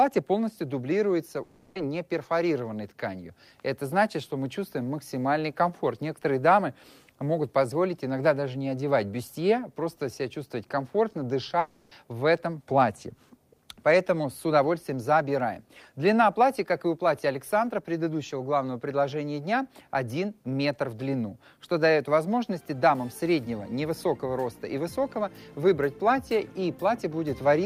платье полностью дублируется не перфорированной тканью. Это значит, что мы чувствуем максимальный комфорт. Некоторые дамы могут позволить иногда даже не одевать бюстье, просто себя чувствовать комфортно, дышать в этом платье поэтому с удовольствием забираем. Длина платья, как и у платья Александра, предыдущего главного предложения дня, 1 метр в длину, что дает возможности дамам среднего, невысокого роста и высокого выбрать платье, и платье будет